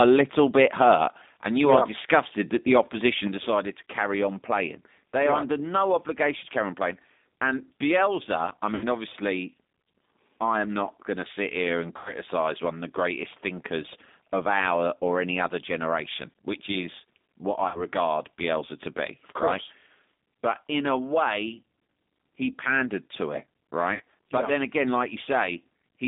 a little bit hurt, and you yeah. are disgusted that the opposition decided to carry on playing. They yeah. are under no obligation to carry on playing. And Bielsa, I mean, obviously, I am not going to sit here and criticise one of the greatest thinkers of our or any other generation, which is what I regard Bielsa to be. Of course. Right? But in a way, he pandered to it, right? But yeah. then again, like you say, he's